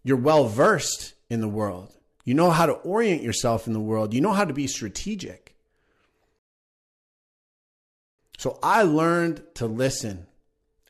you're well versed in the world. You know how to orient yourself in the world. You know how to be strategic. So I learned to listen